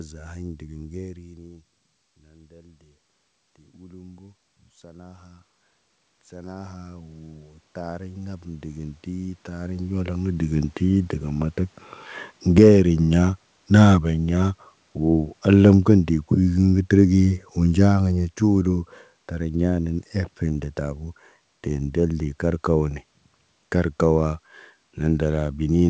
Woza hiɲ ndigin ge riniin. Nan ndel de, de ulumbu de sanaha. Sanaha wo, tariɲ nab digin tii, tariɲ ɲoloma digin tii, digin matak. Geriɲa naaba ɲa wo alam kən de kəruterigi wo nɟaagiɲa cuudu. Tariɲ ɲanen eeb nde tabu Teyin deli karkaw ne karkawa na ndala beninən.